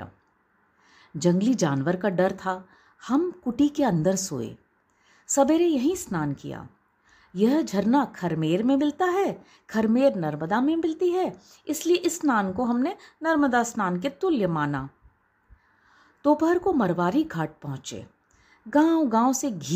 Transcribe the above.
गया जंगली जानवर का डर था हम कुटी के अंदर सोए सवेरे यहीं स्नान किया यह झरना खरमेर में मिलता है खरमेर नर्मदा में मिलती है इसलिए इस स्नान को हमने नर्मदा स्नान के तुल्य माना दोपहर तो को मरवारी घाट पहुँचे गांव-गांव से घी